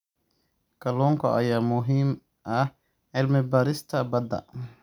Kalluunka ayaa muhiim u ah cilmi baarista badda.